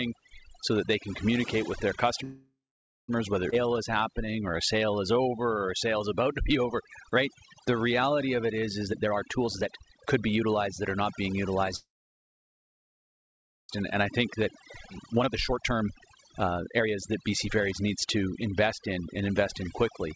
so that they can communicate with their customers, whether sale is happening or a sale is over or a sale is about to be over, right? The reality of it is is that there are tools that could be utilized that are not being utilized, and and I think that one of the short term uh, areas that BC Ferries needs to invest in and invest in quickly